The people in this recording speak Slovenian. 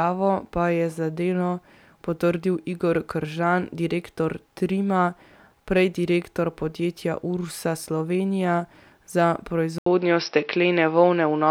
prijavo pa je za Delo potrdil Igor Kržan, direktor Trima, prej direktor podjetja Ursa Slovenija za proizvodnjo steklene volne v